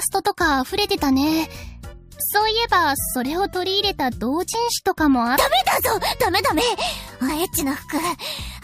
ストとか溢れてたねそういえばそれを取り入れた同人誌とかもあダメだぞダメダメあなエッチな服オレンジ